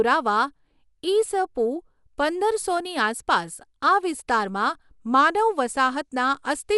પુરાવા ઈ.સ.પૂ. પંદરસોની આસપાસ આ વિસ્તારમાં માનવ વસાહતના